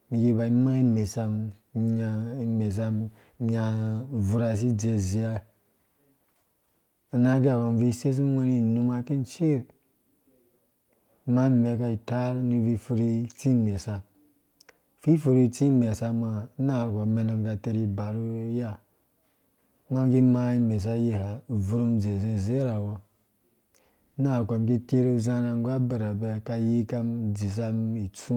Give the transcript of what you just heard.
umum iba imaa imesam, inyai, imesa mum inya ki hakɔ ibuui isesum kiciiir iffuri itsi imesa ipfipfuri. itsi imesama ha amanga kɔ amenan ka tiri ibaru iya kuma ki imaa imesa yiha ubvurhmum adze zezerawɔ anangkɔ ki itiru uzarha nggu abirabɛ ka ayika umum, adzesa umum itsuwa